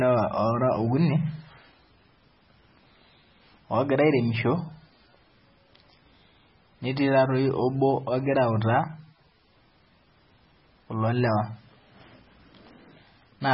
ilewa oora okuni netii obo ogira autaa kulo lewa naa